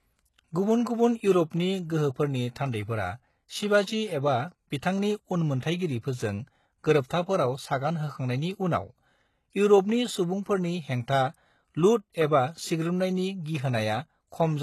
गुबुन-गुबुन इउर'पनि गोहोफोरनि थान्दैफोरा शिवाजी एबा बिथांनि उनमोन्थायगिरिफोरजों गोरोबथाफोराव सागान होखांनायनि उनाव, इउर'पनि सुबुंफोरनि हेंथा लूट एबा सिग्रोमनायनि गिहोनाया खम